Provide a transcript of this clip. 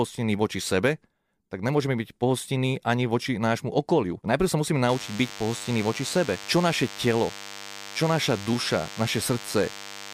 nepohostinní voči sebe, tak nemôžeme byť pohostinní ani voči nášmu okoliu. Najprv sa musíme naučiť byť pohostinní voči sebe. Čo naše telo, čo naša duša, naše srdce